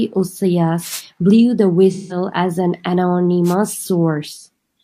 Ossias blew the whistle as an anonymous source.